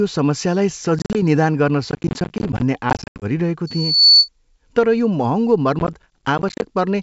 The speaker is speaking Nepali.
समस्यालाई सजिलै निदान गर्न सकिन्छ कि भन्ने आशा गरिरहेको थिएँ, तर यो महँगो मर्मत आवश्यक पर्ने